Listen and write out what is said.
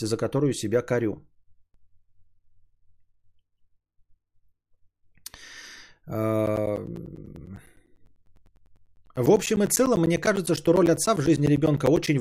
за которую себя корю. Э, в общем и целом, мне кажется, что роль отца в жизни ребенка очень